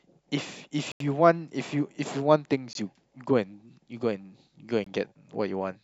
if if you want if you if you want things you go and you go and you go and get what you want